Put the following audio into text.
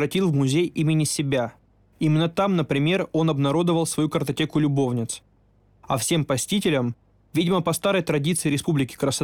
превратил в музей имени себя. Именно там, например, он обнародовал свою картотеку любовниц. А всем постителям, видимо, по старой традиции Республики Красоты,